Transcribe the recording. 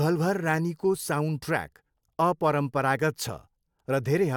revolver रानीको soundtrack अपरम्परागत छ र धेरै